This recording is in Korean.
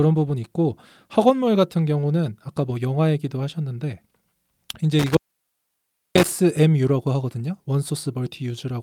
그런 부분이 있고 학원물 같은 경우는 아까 뭐 영화 얘기도 하셨는데 이제 OSMU라고 하거든요. 원소스 멀티 유즈라고